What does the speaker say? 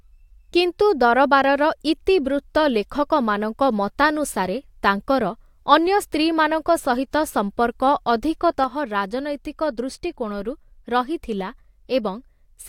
କିନ୍ତୁ ଦରବାରର ଇତିବୃତ୍ତଲେଖକମାନଙ୍କ ମତାନୁସାରେ ତାଙ୍କର, ଅନ୍ୟ ସ୍ତ୍ରୀମାନଙ୍କ ସହିତ ସମ୍ପର୍କ ଅଧିକତଃ ରାଜନୈତିକ ଦୃଷ୍ଟିକୋଣରୁ ରହିଥିଲା ଏବଂ